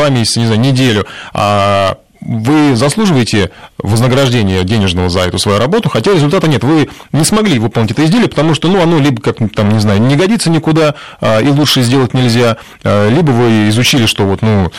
месяца, не знаю, неделю. А вы заслуживаете вознаграждения денежного за эту свою работу, хотя результата нет. Вы не смогли выполнить это изделие, потому что, ну, оно либо, как там, не знаю, не годится никуда, а, и лучше сделать нельзя, а, либо вы изучили, что вот, ну,